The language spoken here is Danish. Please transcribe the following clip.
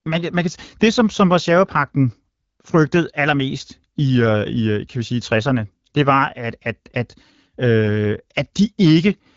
man, kan, man kan, det, som, som varsava frygtede allermest i, øh, i øh, kan vi sige, 60'erne, det var, at, at, at, øh, at de ikke